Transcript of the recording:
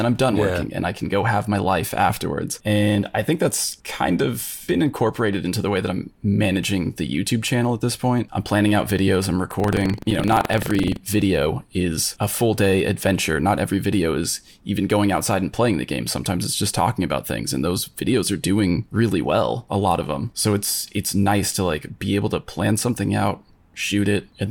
then I'm done yeah. working and I can go have my life afterwards. And I think that's kind of been incorporated into the way that I'm managing the YouTube channel at this point. I'm planning out videos, I'm recording. You know, not every video is a full day adventure. Not every video is even going outside and playing the game. Sometimes it's just talking about things and those videos are doing really well, a lot of them. So it's it's nice to like be able to plan something out, shoot it, and